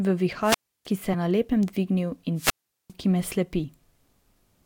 V viharju, ki se na lepem dvignil, in ki me slepi.